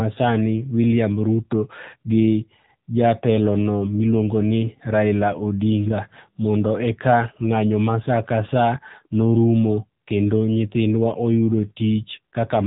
masani William Ruto gi jatelono miluongo ni Raila odinga mondo eka ng'anyo ma saka saa norumo kendo nyithindwa oyudo tich kaka